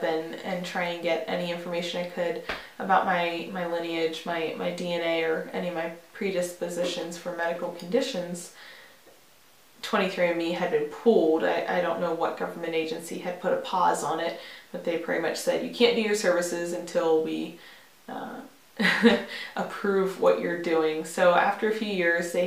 and, and try and get any information I could about my, my lineage, my, my DNA, or any of my predispositions for medical conditions, 23andMe had been pulled. I, I don't know what government agency had put a pause on it, but they pretty much said you can't do your services until we uh, approve what you're doing. So after a few years, they